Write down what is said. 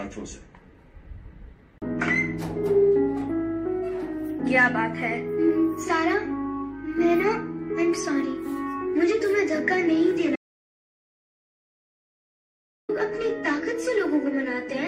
हाथों से क्या बात है सारा मैं ना आई एम सॉरी मुझे तुम्हें धक्का नहीं देना लोग अपनी ताकत से लोगों को मनाते हैं